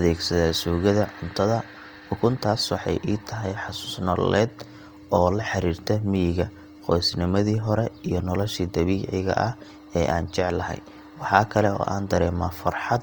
adeegsadaa suugada cuntada. Ukuntaas waxay ii tahay xasuus nololeed oo la xiriirta miyiga, qoysnimadii hore iyo nolosha dabiiciga ah ee aan jecelahay. Waxaa kale oo aan dareemaa farxad